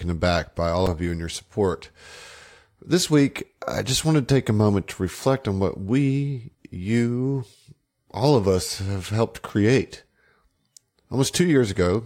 aback by all of you and your support. This week, I just want to take a moment to reflect on what we, you, all of us have helped create. Almost two years ago,